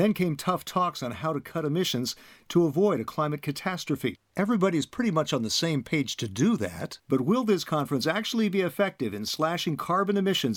Then came tough talks on how to cut emissions to avoid a climate catastrophe. Everybody's pretty much on the same page to do that, but will this conference actually be effective in slashing carbon emissions